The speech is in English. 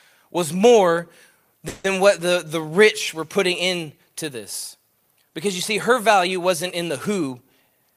was more than what the, the rich were putting into this. Because you see, her value wasn't in the who,